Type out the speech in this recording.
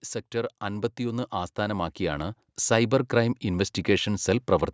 sector അമ്പത്തിയൊന്ന് ആസ്ഥാനമാക്കിയാണ് cyber crime investigation cell